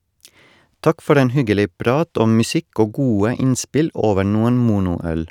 Takk for en hyggelig prat om musikk og gode innspill over noen Monoøl.